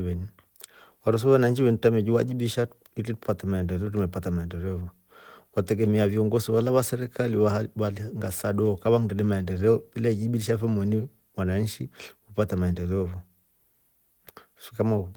veni kama so vananchi tutame jiwajibisha kwetre tupate maendeleo tuvepata maendeleo fo. kwategemea fiongosi walya wa serikali wali ngasi sa dooka vakuindelie maendeleo ile jibisha fo moni mwananshi pata maendeleo fo sijui kama